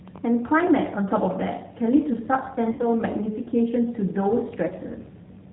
and climate on top of that can lead to substantial magnifications to those stresses